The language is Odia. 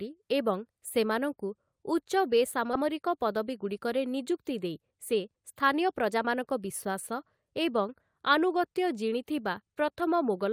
ଏବଂ ସେମାନଙ୍କୁ ଉଚ୍ଚ ବେସାମରିକ ସାମରିକ ପଦବୀଗୁଡ଼ିକରେ ନିଯୁକ୍ତି ଦେଇ, ସେ ସ୍ଥାନୀୟ ପ୍ରଜାମାନଙ୍କ ବିଶ୍ୱାସ ଏବଂ ଆନୁଗତ୍ୟ ଜିଣିଥିବା ପ୍ରଥମ ମୋଗଲ